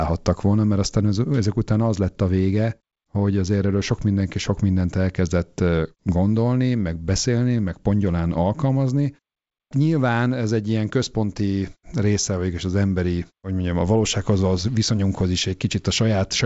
találhattak volna, mert aztán ez, ezek után az lett a vége, hogy azért erről sok mindenki sok mindent elkezdett gondolni, meg beszélni, meg pongyolán alkalmazni. Nyilván ez egy ilyen központi része és az emberi, hogy mondjam, a valósághoz, az viszonyunkhoz is egy kicsit a saját,